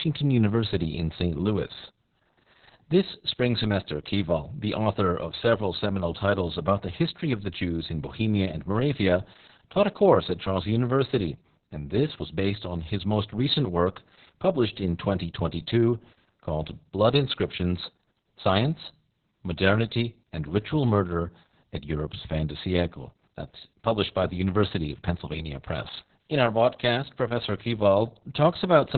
Washington University in St. Louis. This spring semester, Kieval, the author of several seminal titles about the history of the Jews in Bohemia and Moravia, taught a course at Charles University, and this was based on his most recent work, published in 2022, called Blood Inscriptions Science, Modernity, and Ritual Murder at Europe's Fin de Siècle. That's published by the University of Pennsylvania Press. In our podcast, Professor Kieval talks about some